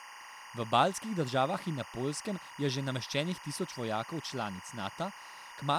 V baltskih državah in na Poljskem je že nameščenih tisoč vojakov članic Nata,